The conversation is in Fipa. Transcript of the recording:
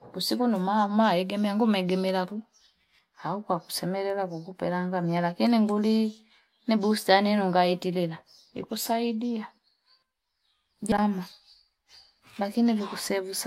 usiku ni maama imegemea ngumegemela au kakusemelela nikupelanga mie lakini nguli ni bustani ningaitilila ikusaidia jama lakini vikusevu